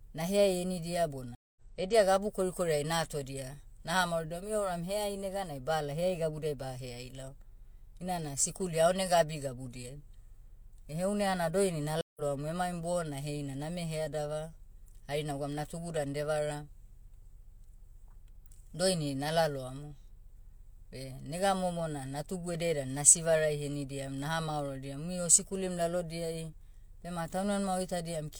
Naheai enidia bona, edia gabu korikori ai natodia. Nahamaorodia umui ouram heai neganai bala heai gabudiai baheai lao. Inana sikuli aonega abi gabudiai. Eheunaia na doini na laloamu emaim bona heina name headava, hari nagwaum natugu dan devara, doini nalaloamu. Beh nega momo na natugu ediai dan na sivarai henidiam naha maorodiam umui osikulim lalodiai, bema taunimanima oitadiam